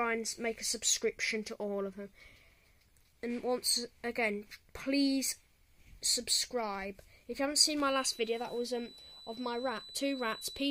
and make a subscription to all of them. And once again, please subscribe. If you haven't seen my last video, that was um of my rat, two rats, Peter